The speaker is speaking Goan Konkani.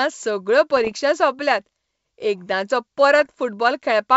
सगळ्यो परिक्षा सोंपल्यात, एकदांचो परतो फुटबॉल खेळपाक